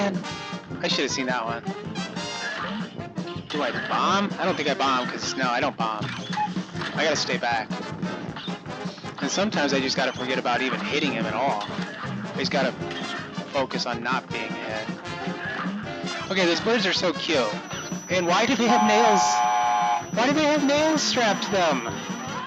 Man, I should have seen that one. Do I bomb? I don't think I bomb, because, no, I don't bomb. I gotta stay back. And sometimes I just gotta forget about even hitting him at all. I just gotta focus on not being hit. Okay, those birds are so cute. And why do they have nails? Why do they have nails strapped to them?